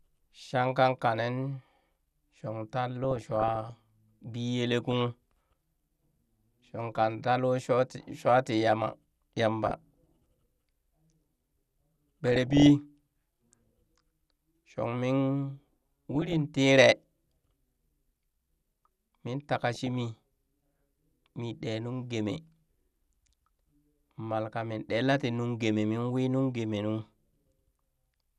Shanka kane shong taa loo shuwa biyele kung, shong kan in taa loo shuwa ti yama yamba berebi shong miin uri tiree min taka shimii, mii dee nuŋ geemee mal kamim dee lati nuŋ gemee min wii nuŋgeme nu,